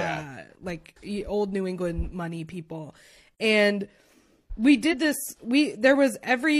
yeah. Uh, like old New England money people. And we did this we there was every